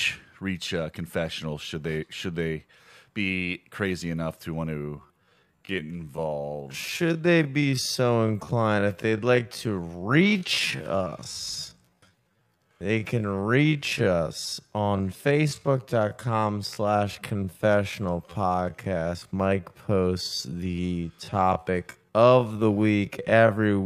reach uh, Should they should they be crazy enough to want to get involved? Should they be so inclined if they'd like to reach us? They can reach us on facebook.com slash confessional podcast. Mike posts the topic of the week every